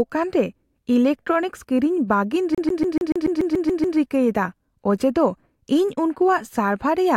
ᱫᱳᱠᱟᱱ ᱨᱮ ᱤᱞᱮᱠᱴᱨᱚᱱᱤᱠᱥ ᱠᱤᱨᱤᱧ ᱵᱟᱹᱜᱤᱧ ᱨᱤᱠᱟᱹ ᱮᱫᱟ ᱚᱡᱮᱫᱚ ᱤᱧ ᱩᱱᱠᱚᱣᱟᱜ ᱥᱟᱨᱵᱷᱟᱨ ᱨᱮᱭᱟᱜ